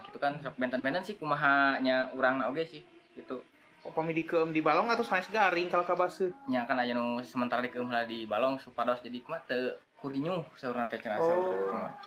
gitu kan sok benten-benten sih kumaha nya orang, oge sih gitu upami oh, dikeum di balong atau sanes garing kalau kabase Ya kan aja nu sementara dikeum lah di balong supados jadi kumaha teu kurinyu saurna teh cenah oh.